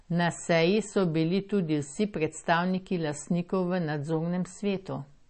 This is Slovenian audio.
Na seji so bili tudi vsi predstavniki lastnikov v nadzornem svetu.